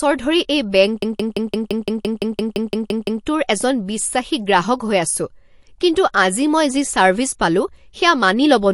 বছৰ ধৰি এই বেংকটোৰ এজন বিশ্বাসী গ্ৰাহক হৈ আছোঁ, কিন্তু আজি মই যি ছাৰ্ভিছ পালো, সেয়া মানি লব